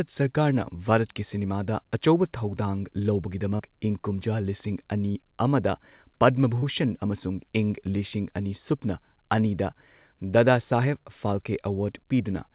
ꯁꯔꯀꯥꯔꯅ ꯚꯥꯔꯠꯀꯤ ꯁꯤꯅꯦꯃꯥꯗ ꯑꯆꯧꯕ ꯊꯧꯗꯥꯡ ꯂꯧꯕꯒꯤꯗꯃꯛ ꯏꯪ ꯀꯨꯝꯖꯥ ꯂꯤꯁꯤꯡ ꯑꯅꯤ ꯑꯃꯗ ꯄꯗꯃ ꯚꯨꯁꯟ ꯑꯃꯁꯨꯡ ꯏꯪ ꯂꯤꯁꯤꯡ ꯑꯅꯤ ꯁꯨꯞꯅ ꯑꯅꯤꯗ ꯗꯥꯗꯥꯁꯥꯍꯦꯕ ꯐꯥꯜꯀꯦ ꯑꯦꯋꯥꯔꯗ ꯄꯤꯗꯨꯅ